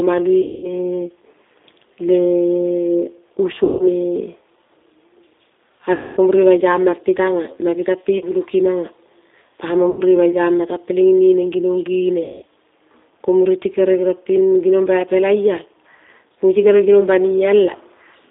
komaloi le usua me mure baia mampe tanga. Mampe tang pe bunokimanga. Pamang mure baia ma tang peleing ial. Mueti kere ginong bani ala